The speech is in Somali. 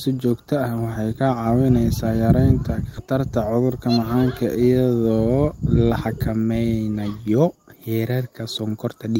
si joogto ah waxay kaa caawinaysaa yaraynta khatarta cudurka macaanka iyadoo la xakameynayo heerarka sonkorta